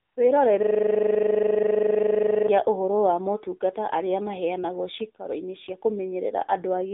Wĩrorere ũhoro wa motũngata arĩa maheanagwo ciĩkaro-inĩ cia kũmenyerera andũ